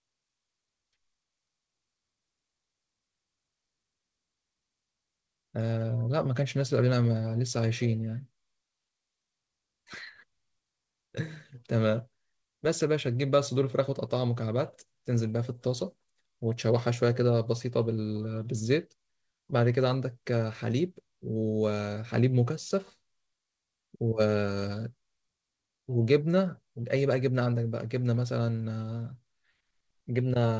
آه لا ما كانش الناس اللي قبلنا ما- لسه عايشين يعني تمام بس يا باشا تجيب بقى صدور فراخ وتقطعها مكعبات تنزل بقى في الطاسة وتشوحها شوية كده بسيطة بال... بالزيت بعد كده عندك آه، حليب وحليب مكثف و... وجبنة أي بقى جبنة عندك بقى جبنة مثلا آه، جبنة